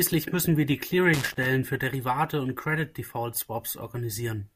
Schließlich müssen wir Clearingstellen für Derivate und Credit Default Swaps organisieren.